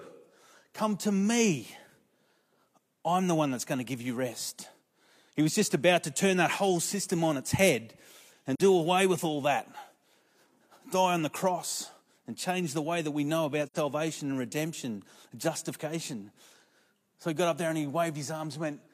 come to me. I'm the one that's going to give you rest. He was just about to turn that whole system on its head and do away with all that. Die on the cross and change the way that we know about salvation and redemption, and justification. So he got up there and he waved his arms and went,